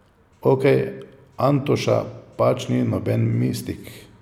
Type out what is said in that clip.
Okej, Antoša pač ni noben mistik.